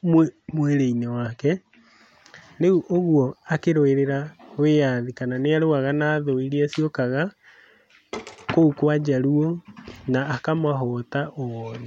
mwĩrĩ-inĩ wake, rĩu ũguo akĩrũĩrĩra wĩyathi kana nĩarũaga na thũ iria ciokaga kũu kwa Jaluo na akamahota oothe